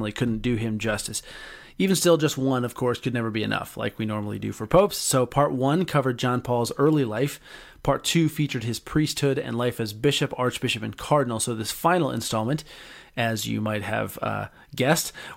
couldn't do him justice. Even still, just one, of course, could never be enough, like we normally do for popes. So, part one covered John Paul's early life. Part two featured his priesthood and life as bishop, archbishop, and cardinal. So, this final installment as you might have uh, guessed,